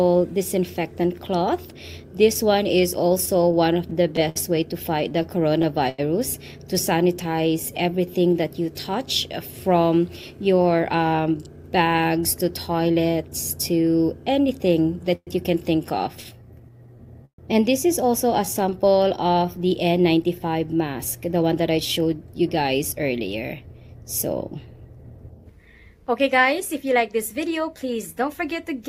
disinfectant cloth. This one is also one of the best way to fight the coronavirus, to sanitize everything that you touch uh, from your um, bags to toilets to anything that you can think of. And this is also a sample of the N95 mask, the one that I showed you guys earlier. So, Okay guys, if you like this video, please don't forget to give